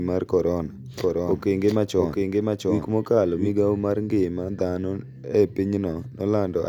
mar korona. Okenge machon. wik mokalo migao mar ngima dhano e pinyno nolando